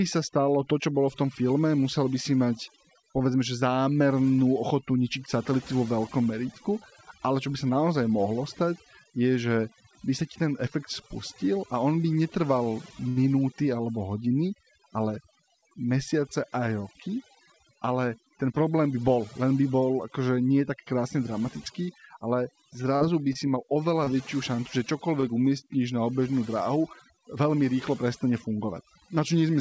sa stalo to, čo bolo v tom filme, musel by si mať povedzme, že zámernú ochotu ničiť satelity vo veľkom meritku, ale čo by sa naozaj mohlo stať, je, že by sa ti ten efekt spustil a on by netrval minúty alebo hodiny, ale mesiace aj roky, ale ten problém by bol, len by bol akože nie tak krásne dramatický, ale zrazu by si mal oveľa väčšiu šancu, že čokoľvek umiestníš na obežnú dráhu, veľmi rýchlo prestane fungovať. Na čo nie sme